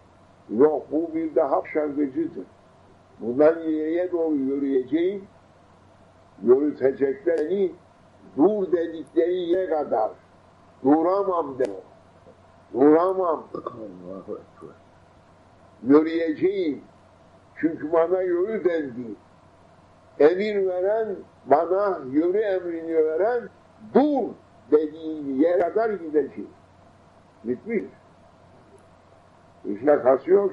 yok bu bir daha şarkıcıdır. Bundan ileriye doğru yürüyeceğim, yürüteceklerini dur dedikleri yere kadar duramam dedi. Duramam. Yürüyeceğim. Çünkü bana yürü dendi. Emir veren, bana yürü emrini veren dur dediği yere kadar gideceğim. Bitmiş. İşte kası yok